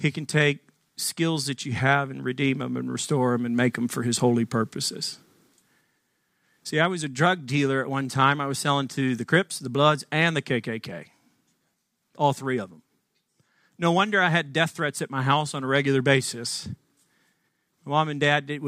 He can take skills that you have and redeem them and restore them and make them for His holy purposes. See, I was a drug dealer at one time. I was selling to the Crips, the Bloods, and the KKK, all three of them. No wonder I had death threats at my house on a regular basis. Mom and dad